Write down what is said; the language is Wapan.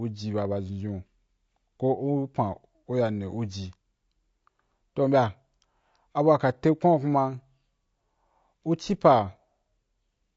u jii baa baʒhenʒhe’u ko u pa u ji. Yo mbyaa a’bu a tei kwayo kuma u ci pa’